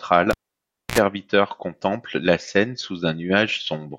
centrale, serviteurs contemplent la scène sous un nuage sombre.